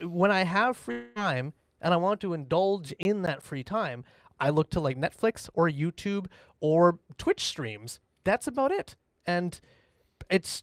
when I have free time and I want to indulge in that free time, I look to like Netflix or YouTube or Twitch streams. That's about it. And it's